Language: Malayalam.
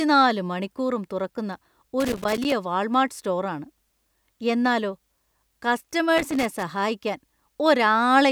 ഇരുപത്തിനാല് മണിക്കൂറും തുറക്കുന്ന ഒരു വലിയ വാൾമാർട്ട് സ്റ്റോർ ആണ്; എന്നാലോ, കസ്റ്റമേഴ്‌സിനെ സഹായിക്കാൻ ഒരാളെയും